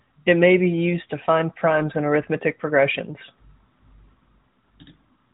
It may be used to find primes in arithmetic progressions.